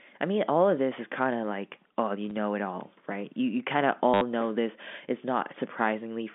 I mean, all of this is kind of like, oh, you know it all, right? You you kind of all know this. It's not surprisingly for